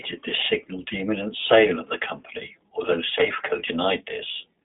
this signalled the imminent sale of the company, although Safeco denied this.